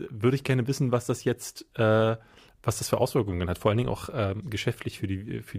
würde ich gerne wissen, was das jetzt äh, was das für Auswirkungen hat, vor allen Dingen auch äh, geschäftlich für die, für